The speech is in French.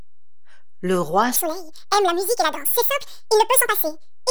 Le roi soleil aime la musique et la danse. C'est simple, il ne peut s'en passer.